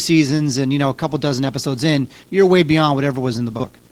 seasons and you know a couple dozen episodes in, you're way beyond whatever was in the book.